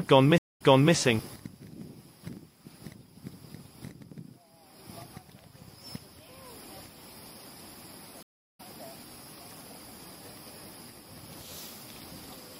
gone missing.